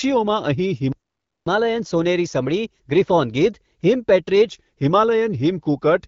પક્ષીઓમાં અહીં હિમાલયન સોનેરી સમડી ગ્રીફોન ગીધ હિમ પેટ્રીજ હિમાલયન હિમ કુકટ